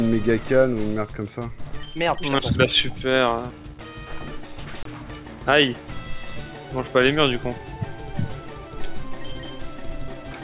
une méga canne ou une merde comme ça. Merde, putain, dans ce super. Aïe. mange pas les murs du con.